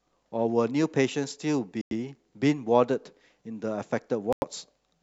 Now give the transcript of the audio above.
or were new patients still being be warded in the affected wards